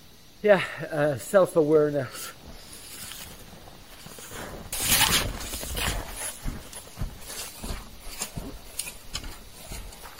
yeah, uh, self awareness.